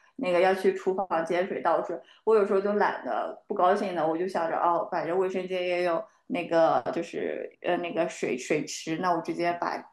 那个要去厨房接水倒水，我有时候就懒得不高兴的，我就想着哦，反正卫生间也有，呃就是呃那个水水池，那我直接把